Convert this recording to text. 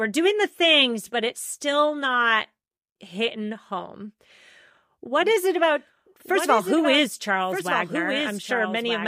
we're doing the things, but it's still not hitting home. What is it about first of all, who is Charles Wagner? I'm sure many of